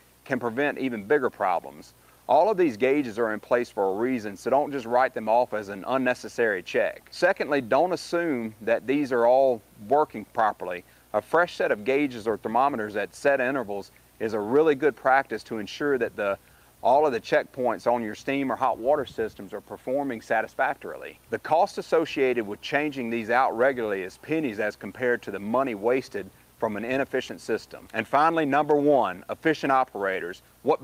can prevent even bigger problems. All of these gauges are in place for a reason, so don't just write them off as an unnecessary check. Secondly, don't assume that these are all working properly. A fresh set of gauges or thermometers at set intervals is a really good practice to ensure that the all of the checkpoints on your steam or hot water systems are performing satisfactorily. The cost associated with changing these out regularly is pennies as compared to the money wasted from an inefficient system. And finally, number one, efficient operators. What